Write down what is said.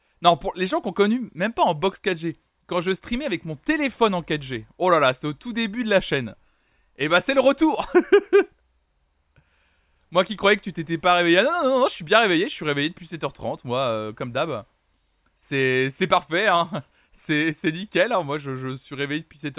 Non, pour les gens qui ont connu, même pas en box 4G. Quand je streamais avec mon téléphone en 4G. Oh là là, c'est au tout début de la chaîne. Et eh bah, ben, c'est le retour Moi qui croyais que tu t'étais pas réveillé. Ah, non, non, non, non, je suis bien réveillé. Je suis réveillé depuis 7h30, moi, euh, comme d'hab. C'est parfait, hein. C'est nickel. Hein. Moi, je, suis réveillé depuis